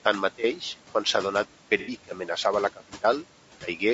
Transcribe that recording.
Tanmateix, quan s'adonà perill que amenaçava la capital caigué